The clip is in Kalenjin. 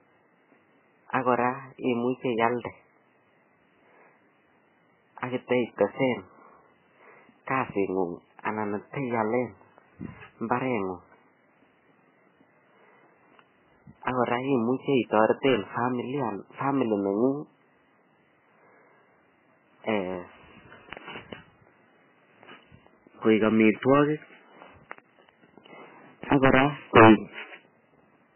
ak kora imuche ialde ak itesen kasing'ung alan iteialen mbarengung ak kora imuche itoreten familia family nengung eeh koik amitwokik ak kora koik